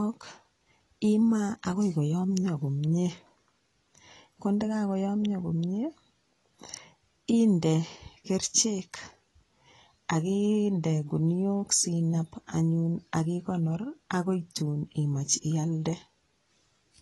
imaa agoi koyomyo komyee kondekakoyomyo komyee inde kerchek akinde guniok sinap anyun akikonor akoi tuun imach ialde